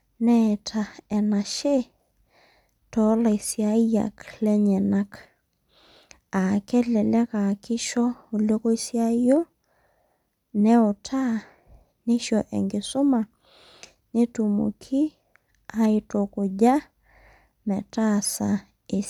meeta enashe tolasiyiak lenyenak, kelek aa kisho lasiayak neutaa nisho enkidumabnetimoki aitukuja metaasa